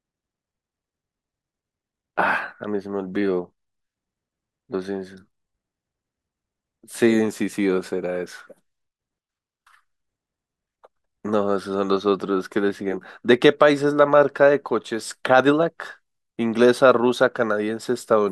Ah, a mí se me olvidó. Los incis- sí, incisivos era eso. No, esos son los otros que le siguen. ¿De qué país es la marca de coches Cadillac? Inglesa, rusa, canadiense,